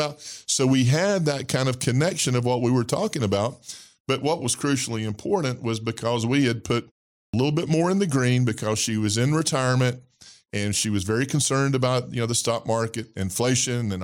about. So we had that kind of connection of what we were talking about. But what was crucially important was because we had put little bit more in the green because she was in retirement and she was very concerned about you know the stock market, inflation, and